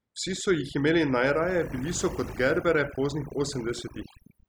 Vsi so jih imeli najraje, bili so kot gerbere poznih osemdesetih.